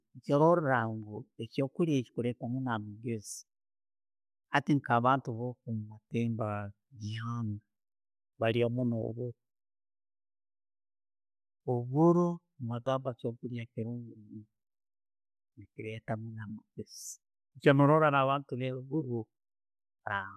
no rora.